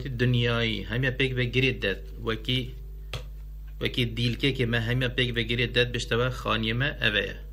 دنیایی همیا پیک بگیرید داد وكي وکی دیلکه كي ما همیا پیک بگیرید داد بشتوه خانیمه اوه